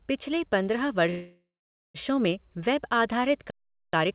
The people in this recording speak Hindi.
पिछले पंद्रह वर्षों में वेब आधारित कार्यक्रम विकसित किए गए